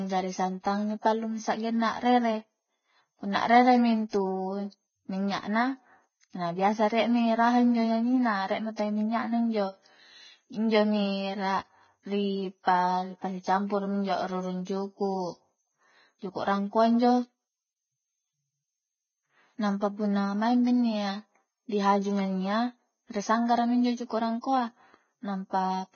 anjari santang ri pallu mi sa'genna a'rere punna a'rere mintu minnya na, na biasa rie mi raha injo nyanyi na rie mo tai minnya na injo injo mi ra ri pasi campuru mi injo rurung juku' juku' rangkoa injo nampa punna maingmi inni ri haju nyanyi a ri sanggara minjo juku' rangkoa nampa